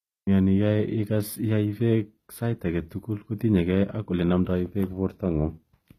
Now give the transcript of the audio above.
Mioni ae ikas chito iai pek sait akei tugul ko tinyegei ak ole nomdoi pek porto ngung.